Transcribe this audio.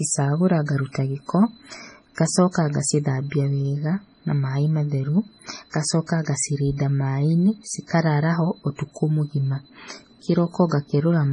gũcicagũra ngaruta gĩko, ngacoka ngacithambia wega na maaĩ matheru, ngacoka ngacirinda maĩ-inĩ, cikarara ho ũtukũ mũgima. Kĩroko ngakerũra